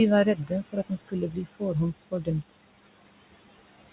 var redde for at han skulle bli forhåndsfordømt.